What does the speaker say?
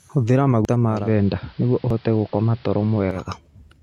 Hũthĩra maguta ma lavender nĩguo ũhote gũkoma toro mwega.